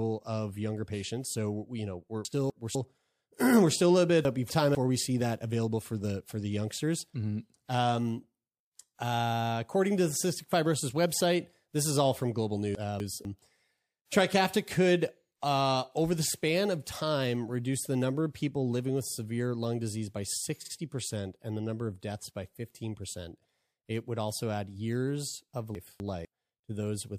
of younger patients. So you know we're we're still we're still a little bit of time out before we see that available for the for the youngsters. Mm-hmm. Um, uh, according to the cystic fibrosis website, this is all from Global News. Um, Trikafta could, uh, over the span of time, reduce the number of people living with severe lung disease by 60% and the number of deaths by 15%. It would also add years of life to those with